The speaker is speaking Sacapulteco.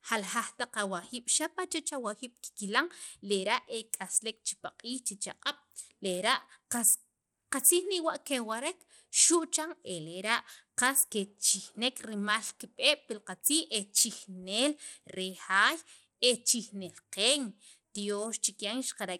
jaljaq awajiib' xapa' chech awajiib' kirilan lera' e k'aslek che paq'iij che chaq'ab' qas qatzij newa' kewarek xu'chan era' qas kechijnek rimal kib'e' pi li qatziij e chijneel re jaay e chijneel qeen tyoox chikyan